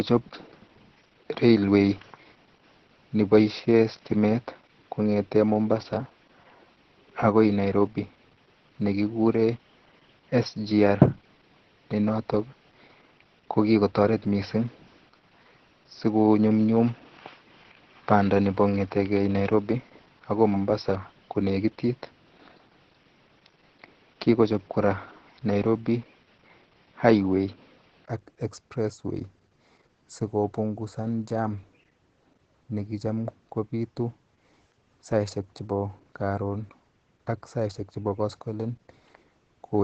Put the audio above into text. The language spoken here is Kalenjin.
railway ne paishe stimet kong'ete Mombasa akoi Nairob ne kikure SGR ne notok ko ki kotaret missing' si konyumnyum panda nepo kong'ete ge Nairobi akoi Momabsa konekitit. Kikochop kora Nairobi Highway ak Expressway ei ko pungusan jam ne kicham ko pitu saishek chepo karon ak saishek chepo koskolen